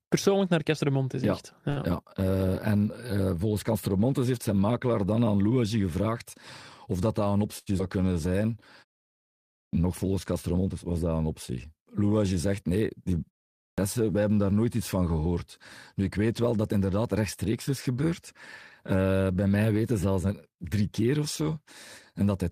Persoonlijk naar Castermontes ja, echt? Ja. ja. Eh, en eh, volgens Castermontes heeft zijn makelaar dan aan Louagie gevraagd of dat, dat een optie zou kunnen zijn. En nog volgens Castermontes was dat een optie. Louagie zegt nee, die interesse, wij hebben daar nooit iets van gehoord. Nu, ik weet wel dat inderdaad rechtstreeks is gebeurd. Eh, bij mij weten zelfs een, drie keer of zo. En dat hij